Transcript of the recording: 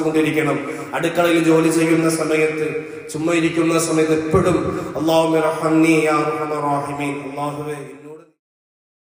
കൊണ്ടിരിക്കണം അടുക്കളയിൽ ജോലി ചെയ്യുന്ന സമയത്ത് ചുമ്മാ ഇരിക്കുന്ന സമയത്ത് എപ്പോഴും അള്ളാഹുവേ എന്നോട് നീ കരുണ കാണിക്കണം